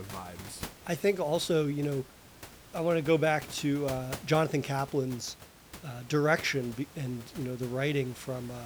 of vibes. I think also, you know, I want to go back to uh, Jonathan Kaplan's uh, direction and, you know, the writing from uh,